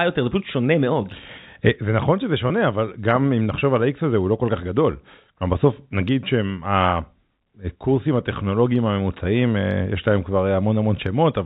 יותר, זה פשוט שונה מאוד. אה, זה נכון שזה שונה, אבל גם אם נחשוב על ה-X הזה, הוא לא כל כך גדול. כלומר, בסוף, נגיד שהם... הקורסים הטכנולוגיים הממוצעים, אה, יש להם כבר אה, המון המון שמות,